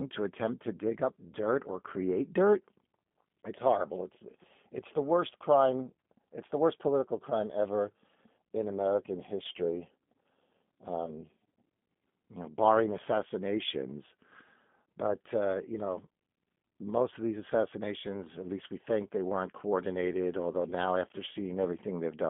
to attempt to dig up dirt or create dirt. It's horrible. It's it's the worst crime. It's the worst political crime ever in American history. Um, you know, barring assassinations, but uh, you know, most of these assassinations, at least we think they weren't coordinated. Although now, after seeing everything they've done